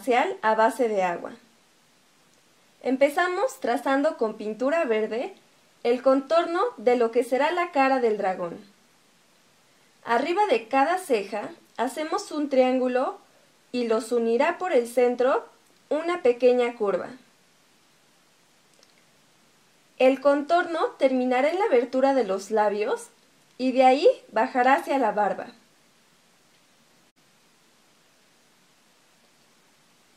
facial a base de agua. Empezamos trazando con pintura verde el contorno de lo que será la cara del dragón. Arriba de cada ceja hacemos un triángulo y los unirá por el centro una pequeña curva. El contorno terminará en la abertura de los labios y de ahí bajará hacia la barba.